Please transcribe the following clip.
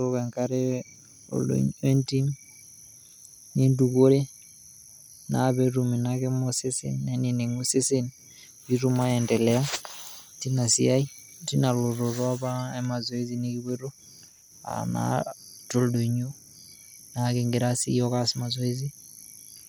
itooko enkare entim nintukore naaa peetum inakima osesen neneng'u osesen piitum aendelea teina siaai teina ilototo apa eina mazoezi nikipoito aanaa te ldonyio naa kigira sii yook aaas [c] mazoezi